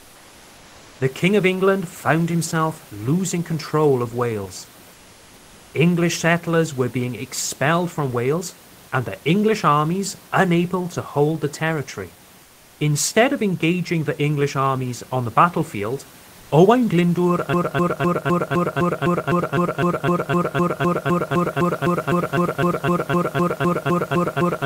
The King of England found himself losing control of Wales. English settlers were being expelled from Wales and the English armies unable to hold the territory. Instead of engaging the English armies on the battlefield, Owain Glyndwr and